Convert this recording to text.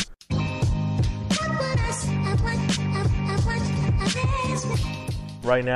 right